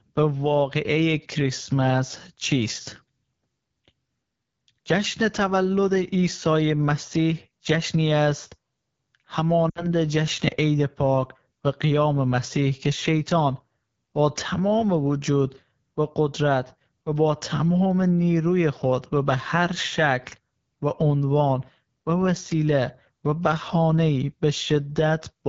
به واقعه کریسمس چیست جشن تولد عیسی مسیح جشنی است همانند جشن عید پاک و قیام مسیح که شیطان با تمام وجود و قدرت و با تمام نیروی خود و به هر شکل و عنوان و وسیله و بهانه‌ای به شدت